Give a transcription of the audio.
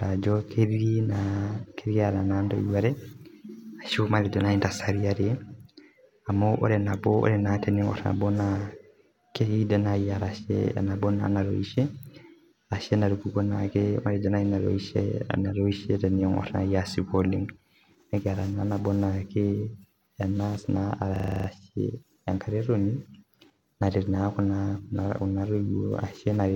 ajo ketii naa kekiyata naa intoiwo are ashuu intasati are amuu ore nabo ore naa teniing'or nabo naa keidim naai arashe naai nabo natoishe ashe natupukuo naake matejo naai natoishe amu etoishe teniing'or nai asipu oleng' nikiata nabo naake enas arashu enkaretoni naret naa kuna kuna toye ashu enaret